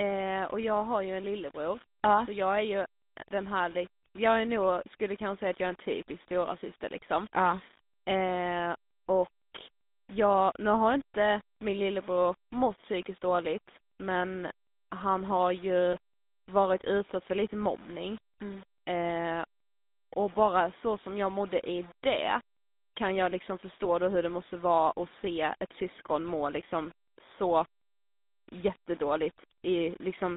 Eh, och jag har ju en lillebror. Ja. Så jag är ju den här lite, jag är nog, skulle kanske säga att jag är en typisk stora syster liksom. Ja. Eh, och jag, nu har inte min lillebror mått psykiskt dåligt men han har ju varit utsatt för lite mobbning. Mm. Eh, och bara så som jag mådde i det kan jag liksom förstå då hur det måste vara att se ett syskon må liksom så jättedåligt i liksom